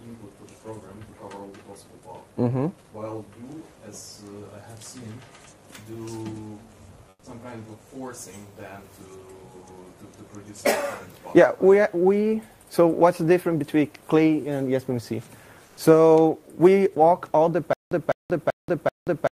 input for the program to cover all the possible paths. Mm -hmm. While you, as uh, I have seen, do some kind of forcing them to, to, to produce some kind Yeah, we, we, so what's the difference between KLEE and ESBMC? So we walk all the paths execution